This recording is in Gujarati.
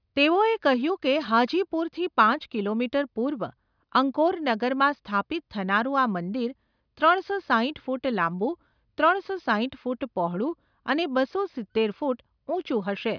તેઓએ કહ્યું કે હાજીપુરથી પાંચ કિલોમીટર પૂર્વ, અંકોરનગરમાં સ્થાપિત થનારું આ મંદિર, ત્રણ સો સાઈઠ ફુટ લાંબુ, ત્રણ સો સાઈઠ ફુટ પહોળું અને બસો સિત્તેર ફુટ ઉંચુ હશે.